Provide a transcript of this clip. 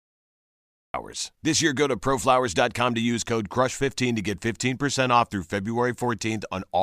ProFlowers. This year, go to proflowers.com to use code CRUSH15 to get 15% off through February 14th on